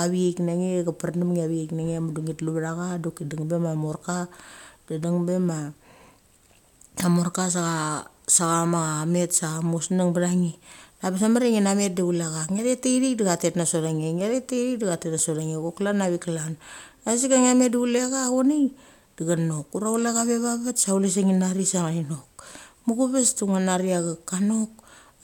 avicheik na nge chupren dem nge ia aveckheik na nge mudu ngi tluvethacha doki deng be ma morka da deng be ma morka sa cha met sa amusneng betha nge. Abes mamar ia ngi namet da chule cha chethet airik da chatet na sot ange nge retarik chatet na sot nge chok klan avik kaln. Asik ka ngia met da chule cha chonei da chenok ura chule cha vevavet sa chule sa nginari sa. Muchuves sa ngonari a kanok.